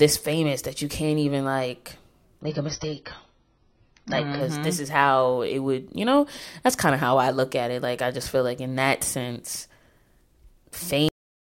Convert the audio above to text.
this famous that you can't even like make a mistake. Like, because mm-hmm. this is how it would, you know, that's kind of how I look at it. Like, I just feel like in that sense, fame